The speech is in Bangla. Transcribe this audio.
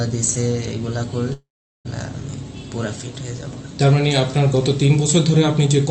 দিছে এগুলা করলে ইনশাল্লাহ আমি পুরা ফিট হয়ে যাব তার মানে আপনার গত তিন বছর ধরে আপনি যে